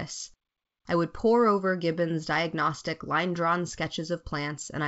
I would pore over Gibbon's diagnostic, line drawn sketches of plants, and I